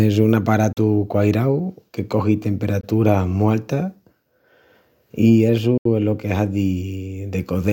Es un aparatu quairau que cogi temperaturas mu altas i essu es lo que hazi de cozel